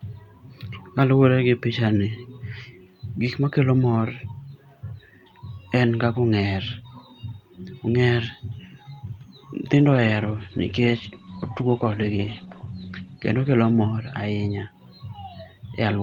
Kaluore gi pichani gik makelo mor en kaka ong'er, ong'er nyithindo ohero nikech tugo kodgi, kendo kelo mor ahinya e